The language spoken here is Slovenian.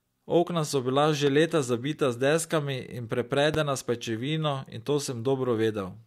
Okna so bila že leta zabita z deskami in prepredena s pajčevino in to sem dobro vedel.